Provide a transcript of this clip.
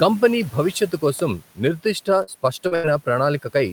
company భవిష్యత్తు కోసం నిర్దిష్ట, స్పష్టమైన ప్రణాళికకై